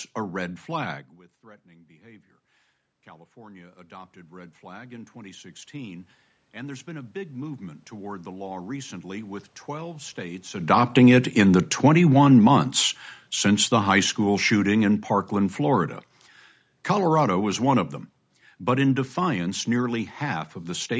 a red flag with threatening behavior. California adopted red flag in 2016, and there's been a big movement toward the law recently, with 12 states adopting it in the 21 months since the high school shooting in Parkland, Florida. Colorado was one of them. But in defiance, nearly half of the state's